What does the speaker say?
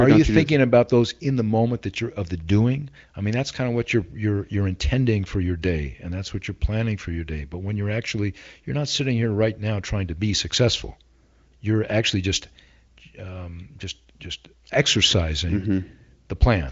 are you, you thinking do... about those in the moment that you're of the doing? I mean, that's kind of what you're you're you're intending for your day, and that's what you're planning for your day. But when you're actually, you're not sitting here right now trying to be successful. You're actually just, um, just just exercising mm-hmm. the plan,